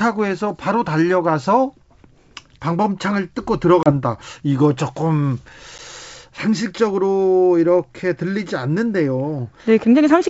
해서 바로 달려가서 방범창을 뜯고 들어간다. 이거 조금 상식적으로 이렇게 들리지 않는데요. 네, 굉장히